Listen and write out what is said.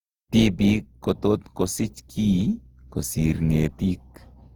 Tibik kotot kosich kii kosiir ng'etik